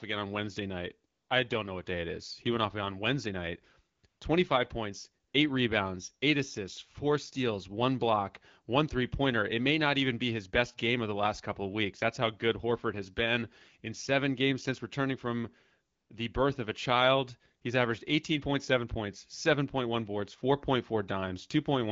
again on Wednesday night. I don't know what day it is. He went off on Wednesday night. 25 points, eight rebounds, eight assists, four steals, one block, one three pointer. It may not even be his best game of the last couple of weeks. That's how good Horford has been in seven games since returning from the birth of a child. He's averaged 18.7 points, 7.1 boards, 4.4 dimes, 2.1